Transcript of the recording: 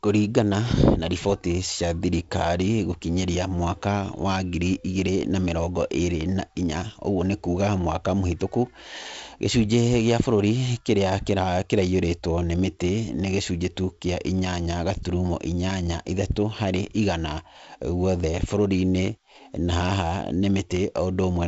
Kũringana na riboti cia thirikari gũkinyĩrĩa mwaka wa ngiri igĩrĩ na mĩrongo ĩĩrĩ na inya, ũguo nĩ kuga mwaka mũhĩtũku. Gĩcunjĩ gĩa bũrũri kĩrĩa kĩraiyĩrĩtwo nĩ mĩtĩ nĩ gĩcunjĩ tu kĩa inyanya gaturumo inyanya ithatũ harĩ igana gwothe bũrũri-inĩ. Na haha nĩ mĩtĩ o ũndũ ũmwe